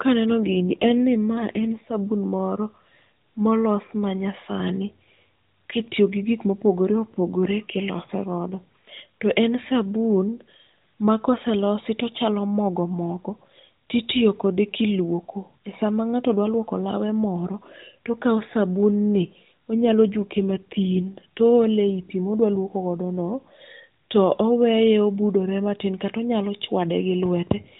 kaneno gini, en ni ma en sabun moro molos manyasani kitiyogi gik mopogore opogore kilose godo. To en sabun ma koselosi tochalo mogo mogo ti tiyo kode kiluoko. Esama ng'ato dwa luoko lawe moro tokawo sabunni, onyalo juke mathin to oole eyi pii modwa luoko godono to oweye obudore matin kata onyalo chwade gi lwete